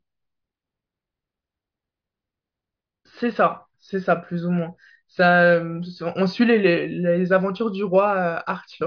C'est ça, c'est ça, plus ou moins. Ça, euh, on suit les, les, les aventures du roi euh, Arthur,